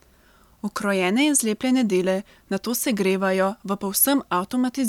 Ukrojene in zlepljene dele nato segrevajo v povsem avtomatiziranem